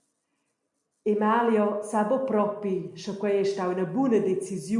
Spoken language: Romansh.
Emalio sa buca propi, sche quei ei stau ina buna decisiun